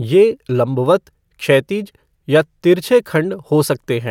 ये लम्बवत क्षैतिज या तिरछे खंड हो सकते हैं।